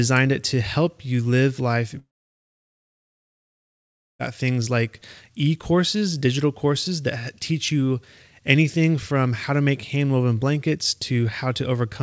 designed it to help you live life got things like e courses, digital courses that teach you anything from how to make hand woven blankets to how to overcome